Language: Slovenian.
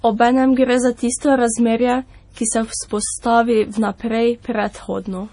Obenem gre za tisto razmerje, ki se vzpostavi vnaprej, predhodno.